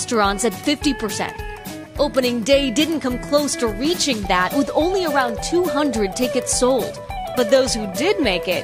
restaurants at 50%. Opening day didn't come close to reaching that, with only around 200 tickets sold. But those who did make it